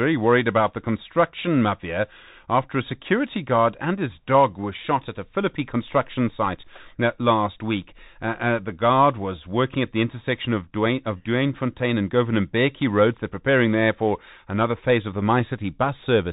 very worried about the construction mafia after a security guard and his dog were shot at a Philippi construction site last week. Uh, uh, the guard was working at the intersection of Duane, of and Govan Mbeki roads. They're preparing there for another phase of the MyCiTi bus service